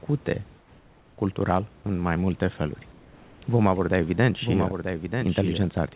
cultural în mai multe feluri. Vom aborda evident și uh, inteligența artificială,